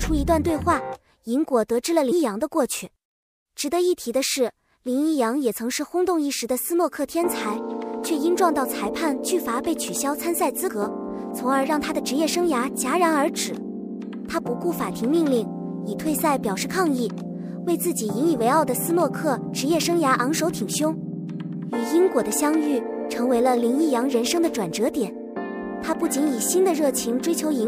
出一段对话。尹果得知了林一阳的过去。值得一提的是，林一阳也曾是轰动一时的斯诺克天才，却因撞到裁判拒罚被取消参赛资格，从而让他的职业生涯戛然而止。他不顾法庭命令，以退赛表示抗议，为自己引以为傲的斯诺克职业生涯昂首挺胸。与因果的相遇，成为了林一阳人生的转折点。他不仅以新的热情追求银